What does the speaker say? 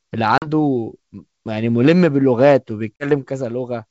اللي عنده م- يعني ملم باللغات وبيتكلم كذا لغة